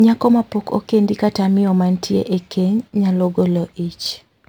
Nyako mapok okendi kata miyo mantie e keny nyalo golo ich.